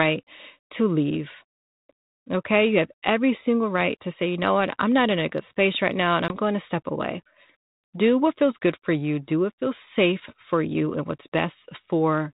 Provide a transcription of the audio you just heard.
right to leave Okay. You have every single right to say, you know what? I'm not in a good space right now and I'm going to step away. Do what feels good for you. Do what feels safe for you and what's best for